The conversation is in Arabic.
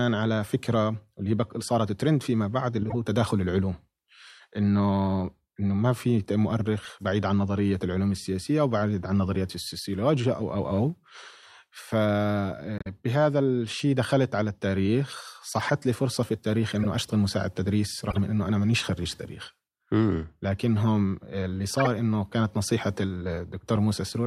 على فكره اللي هي صارت ترند فيما بعد اللي هو تداخل العلوم انه انه ما في مؤرخ بعيد عن نظريه العلوم السياسيه وبعيد عن نظريه السوسيولوجيا او او او فبهذا آه، الشيء دخلت على التاريخ صحت لي فرصه في التاريخ انه اشتغل مساعد تدريس رغم انه انا مانيش خريج تاريخ لكنهم اللي صار انه كانت نصيحه الدكتور موسى سرور